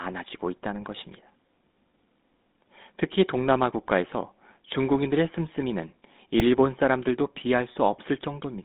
많아지고 있다는 것입니다. 특히 동남아 국가에서 중국인들의 씀씀이는 일본 사람들도 비할 수 없을 정도입니다.